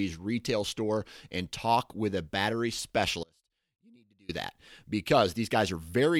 retail store and talk with a battery specialist, that because these guys are very